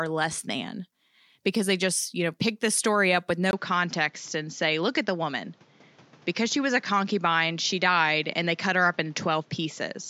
less than because they just, you know, pick this story up with no context and say, look at the woman. Because she was a concubine, she died and they cut her up into 12 pieces.